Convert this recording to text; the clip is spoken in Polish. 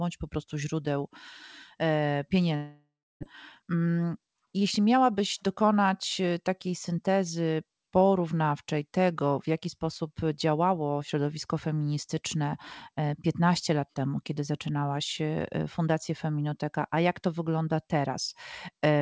bądź po prostu źródeł e, pieniędzy. Mm, jeśli miałabyś dokonać takiej syntezy porównawczej tego, w jaki sposób działało środowisko feministyczne 15 e, lat temu, kiedy zaczynałaś e, Fundację Feminoteka, a jak to wygląda teraz? E,